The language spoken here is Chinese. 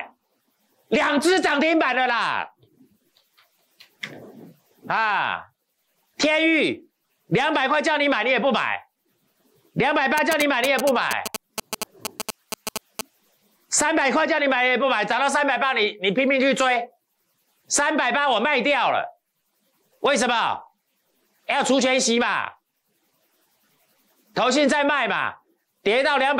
两只涨停板的啦！啊，天域两百块叫你买，你也不买。两百八叫你买，你也不买；三百块叫你买也不买。涨到三百八，你你拼命去追。三百八我卖掉了，为什么？要除全息嘛？头先在卖嘛？跌到两